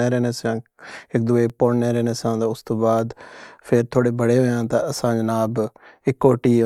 رہنے سیاں، ہیک دوئے کے اسی پوڑھنے رہنے سیاں۔ فیر اسساں تھوڑے بڑھے ہونے سیاں۔ ہیک کوٹی